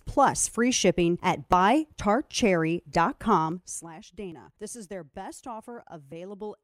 plus free shipping at buytartcherry.com slash Dana. This is their best offer available